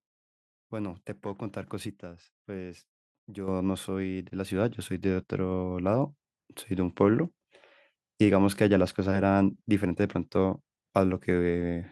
Bueno, te puedo contar cositas. Pues yo no soy de la ciudad, yo soy de otro lado, soy de un pueblo. Y digamos que allá las cosas eran diferentes de pronto a lo que